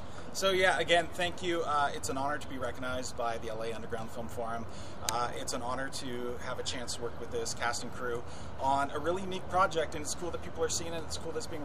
So yeah, again, thank you. Uh, it's an honor to be recognized by the LA Underground Film Forum. Uh, it's an honor to have a chance to work with this cast and crew on a really unique project, and it's cool that people are seeing it. It's cool that's being